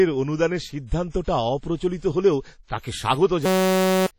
অনুদানের সিদ্ধান্তটা অপ্রচলিত হলেও তাকে স্বাগত